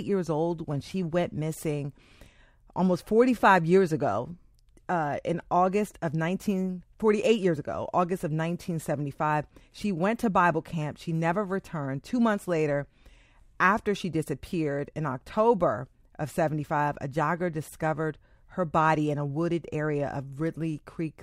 years old when she went missing almost 45 years ago, uh, in August of 19, 48 years ago, August of 1975, she went to Bible camp. She never returned. Two months later, after she disappeared in October of 75, a jogger discovered her body in a wooded area of Ridley Creek